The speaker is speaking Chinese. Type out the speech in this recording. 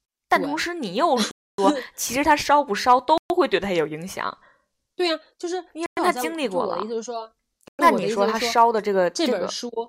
但同时你又说，其实他烧不烧都会对他有影响。对呀，就是因为他经历过了。我的意思是说，那你说他烧的这个这本书，